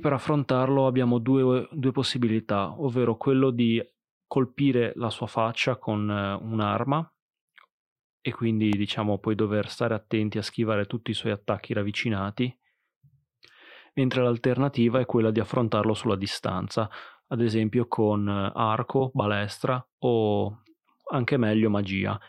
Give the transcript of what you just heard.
per affrontarlo abbiamo due, due possibilità, ovvero quello di colpire la sua faccia con eh, un'arma e quindi diciamo poi dover stare attenti a schivare tutti i suoi attacchi ravvicinati, mentre l'alternativa è quella di affrontarlo sulla distanza, ad esempio con eh, arco, balestra o anche meglio magia.